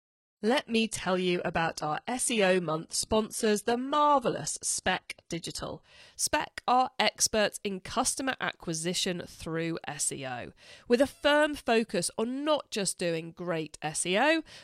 Let me tell you about our SEO month sponsors, the marvellous Spec Digital. Spec are experts in customer acquisition through SEO, with a firm focus on not just doing great SEO,